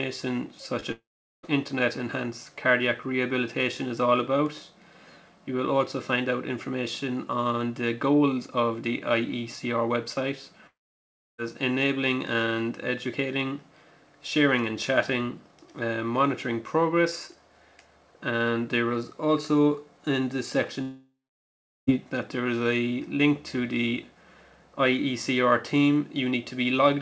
information such Internet Enhanced Cardiac Rehabilitation is all about. You will also find out information on the goals of the IECR website, as enabling and educating, sharing and chatting, uh, monitoring progress, and there is also in this section see that there is a link to the IECR team, you need to be logged